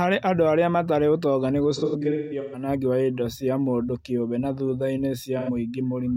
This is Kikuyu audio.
harĩ andũ arĩa matarĩ ũtonga no gũcũngĩrĩrie wanangi wa indo cia mũndũ kĩũmbe na thutha inĩ cia mũingĩ mũrimũ